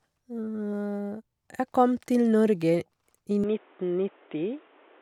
Jeg kom til Norge i nitten nitti